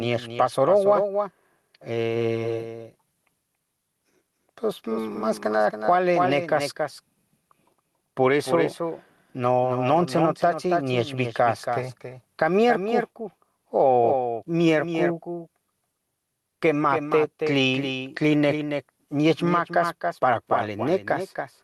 niechpasarouah, eh, pos mas que nada cuali nicas. Por eso nonontzin notahtzin niechbicasqueh cah miercu, o miercu quimati tli, tline nechmacas para cuali nicas,